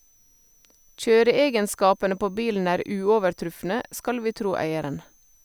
Kjøreegenskapene på bilen er uovertrufne, skal vi tro eieren.